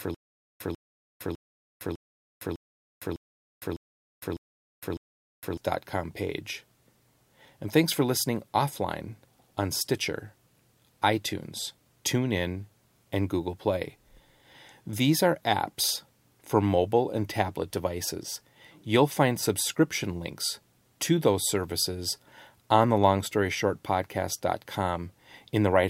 longstoryshortpodcast.com page. And thanks for listening offline on Stitcher, iTunes, TuneIn, and Google Play. These are apps for mobile and tablet devices. You'll find subscription links to those services on the longstoryshortpodcast.com in the right